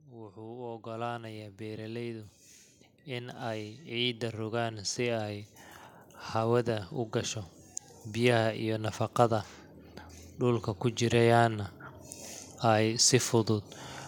wuxuu u oggolaanayaa beeraleyda in ay ciidda rogaan si ay hawada u gasho, biyaha iyo nafaqooyinka dhulka ku jiraana ay si fudud